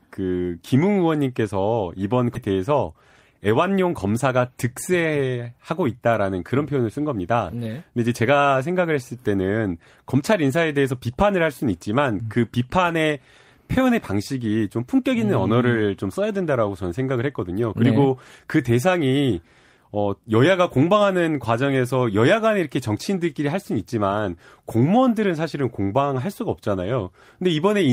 그 김웅 의원님께서 이번 대해서 애완용 검사가 득세하고 있다라는 그런 표현을 쓴 겁니다. 네. 근데 이제 제가 생각을 했을 때는 검찰 인사에 대해서 비판을 할 수는 있지만 그 비판의 표현의 방식이 좀 품격 있는 음. 언어를 좀 써야 된다라고 저는 생각을 했거든요. 그리고 네. 그 대상이 어, 여야가 공방하는 과정에서 여야 간에 이렇게 정치인들끼리 할 수는 있지만 공무원들은 사실은 공방할 수가 없잖아요. 근데 이번에